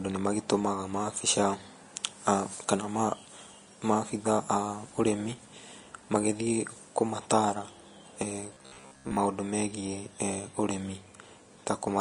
nĩmagĩtũmaga maobica kana maabitha ma ũrĩmi magĩthiĩ kũmatara na maũndũ megiĩ ũrĩmi ta